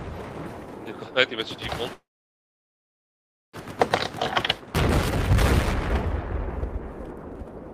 Dit hij met zijn jeep